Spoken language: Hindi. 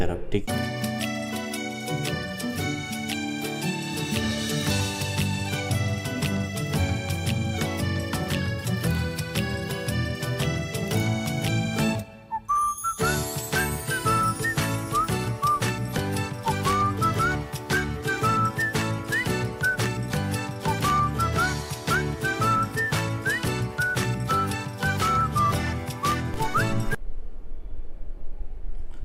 तरफ ठीक है